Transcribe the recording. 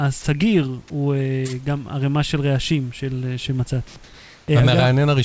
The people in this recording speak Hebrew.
הסגיר הוא גם ערימה של רעשים של, שמצאתי. המרענן אגב...